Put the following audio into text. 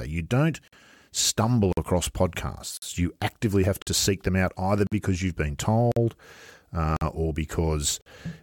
they? You don't stumble across podcasts. You actively have to seek them out either because you've been told uh, or because